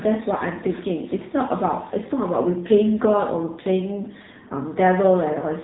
that's what I'm thinking it's not about it's not about we are playing god or we playing um devil and all those